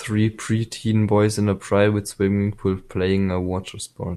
Three preteen boys in a private swimming pool playing a water sport.